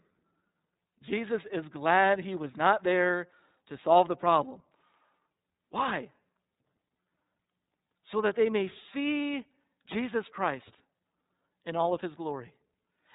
Jesus is glad he was not there to solve the problem. Why? So that they may see Jesus Christ in all of his glory.